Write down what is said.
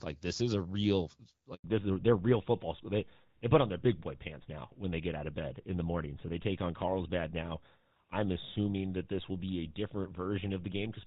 like this is a real like this is their real football school. They they put on their big boy pants now when they get out of bed in the morning. So they take on Carlsbad now. I'm assuming that this will be a different version of the game because